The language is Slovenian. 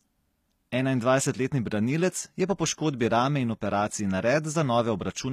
Enaindvajsetletni branilec je po poškodbi rame in operaciji nared za nove obračune